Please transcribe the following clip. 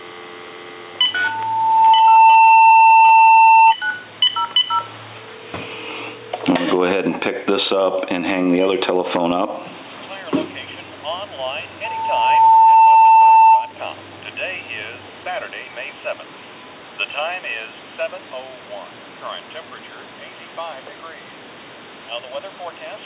ahead and pick this up and hang the other telephone up. Today is Saturday, May 7th. The time is 7.01. Current temperature 85 degrees. Now the weather forecast